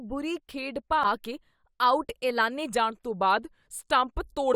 ਬੁਰੀ ਖੇਡ ਭਾਵਨਾ ਆ ਕੇ ਆਊਟ ਐਲਾਨੇ ਜਾਣ ਤੋਂ ਬਾਅਦ ਸਟੰਪ ਤੋਡ਼